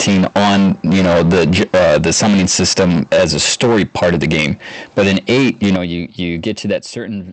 on you know the uh, the summoning system as a story part of the game but in eight you know you you get to that certain